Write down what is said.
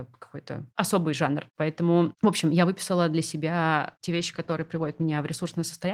какой-то особый жанр. Поэтому, в общем, я выписала для себя те вещи, которые приводят меня в ресурсное состояние.